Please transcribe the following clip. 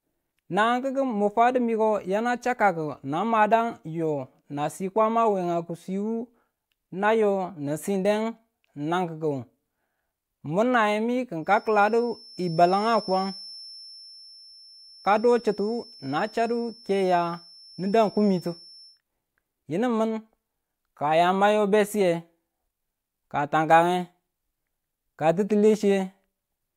Nanang kiku mu fwadu miko yana chakkaku nan madang yo na sii kwama wenga ki swiwu, na yo nin siin deng nakiku min nayemi kin kaladi balanga kuwang, ka do chitu nin chadu ke nin dang kummitu, yinu min ka ya ma yo be siye ka tanka nge, ka titile chiye,